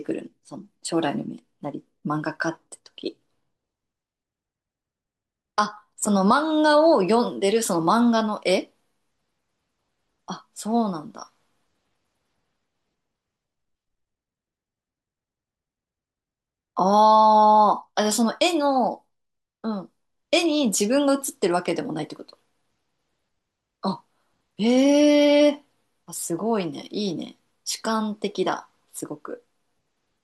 くるのその、将来の夢なり、漫画家って時。その漫画を読んでる、その漫画の絵あ、そうなんだ。ああ、あ、じゃあその絵の、うん。絵に自分が写ってるわけでもないってこと。あ、へえ。あ、すごいね。いいね。主観的だ。すごく。